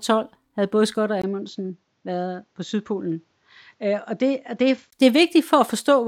havde både Scott og Amundsen været på Sydpolen. Øh, og det, og det, det er vigtigt for at forstå,